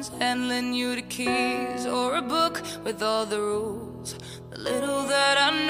handling you the keys or a book with all the rules. The little that I